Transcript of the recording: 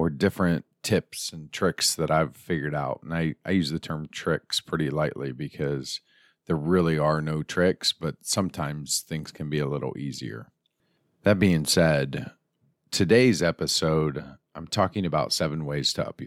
or different tips and tricks that I've figured out. And I, I use the term tricks pretty lightly because there really are no tricks, but sometimes things can be a little easier. That being said, today's episode, I'm talking about seven ways to up